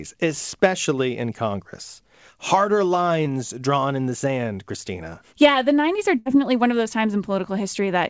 especially in Congress harder lines drawn in the sand, Christina. Yeah, the 90s are definitely one of those times in political history that